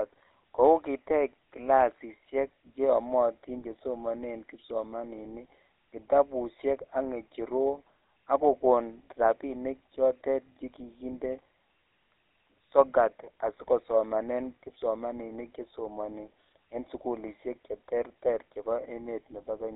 kou kitech kilasishek cheyomotin chesomonen kipsomaninik, kitabushek ak ngecherok ak kokon rabinik chotet chekikinde sokat asikosomanen kkipsomaninik chesomoni en sukulishek cheterter chebo emet nebo Kenya,